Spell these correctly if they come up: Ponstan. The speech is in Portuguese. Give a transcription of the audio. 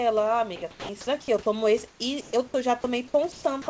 ela, "Ah, amiga, esse daqui, eu tomo esse. E eu to- já tomei Ponstan